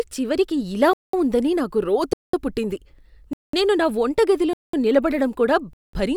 చివరికి ఇలా ఉందని నాకు రోత పుట్టింది. నేను నా వంటగదిలో నిలబడడం కూడా